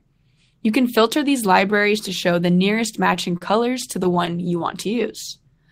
you can filter these libraries to show the nearest matching colors to the one you want to use.